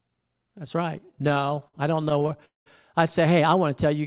That's right. No, I don't know where. I say, Hey, I want to tell you